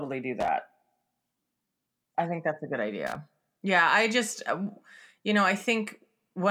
totally do that. I think that's a good idea. Yeah, I just, uh, you know, I think one